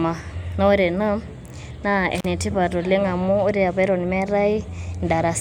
Naa oore ena enetipat oleng' amu ore apa eton meetai indarasani